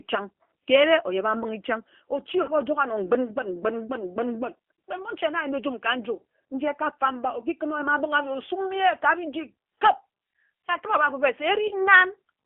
chan̄ ke ēre ogyebambinghi chan̄ ochi oba ojok ano kpin kpin kpin kpin kpe monche na ayimi njum ka nju nji oka fab monche na ayimi njum ka nju nji oka fab mba oki kun oyama-mbinghe abi osum ye ka biji kib nne akiba aba bib ye se erinam